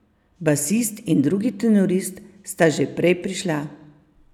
Basist in drugi tenorist sta že prej prišla.